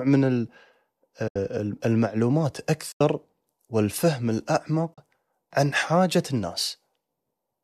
من آه، المعلومات اكثر والفهم الاعمق عن حاجه الناس